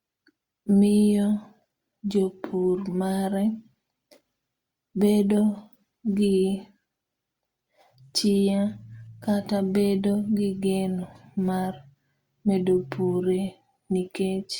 Miyo jopur mare bedo gi chia kata bedo gi geno mar medo pure nikech